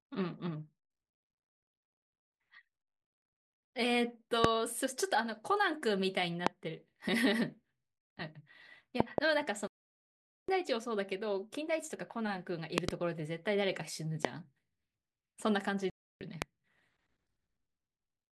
うんうん。えーっと、そちょっとあの、コナン君みたいになってる。はい。いや、でもなんかそ田一もそうだけど、金田一とかコナン君がいるところで絶対誰か死ぬじゃん。そんな感じるね。